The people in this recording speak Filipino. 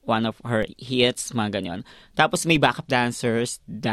one of her hits, mga ganyan. Tapos may backup dancers, da,